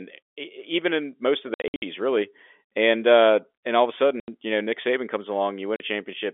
even in most of the 80s really. And uh and all of a sudden, you know, Nick Saban comes along, you win a championship,